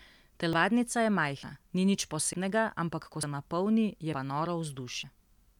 Telovadnica je majhna, ni nič posebnega, ampak ko se napolni, je pa noro vzdušje.